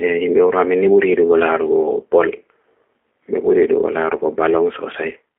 ihimbe uramen iburiru quwar u pol iburiru quwar u ballons o aasay